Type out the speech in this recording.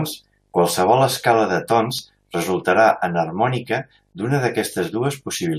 doncs, qualsevol escala de tons resultarà enharmònica d'una d'aquestes dues